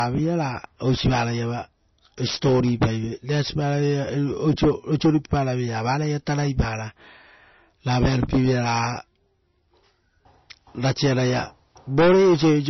uvupaveira, ra oisi vara iava stori paive. Reasiparaveira oiso ruipapara veira ra varaia taraipara, ra vearo pie viraraga rasiara ia. Vore oiso